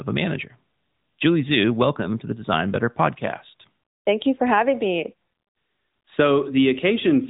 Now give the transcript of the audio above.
of a Manager. Julie Zhuo, welcome to the Design Better podcast. Thank you for having me. So, the occasion